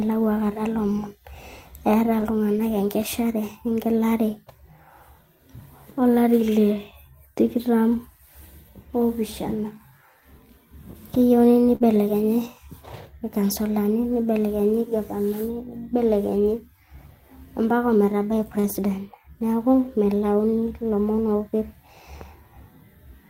melau aikata ilomon eeta iltung'anak enkeshare wegelare olari Le tikitam oopishana. Keyieuni neibelekenye irkasulani neibelekenyie irgavanani neibelekenyie ompaka ometabai president. Neaku melauni ilomon oopi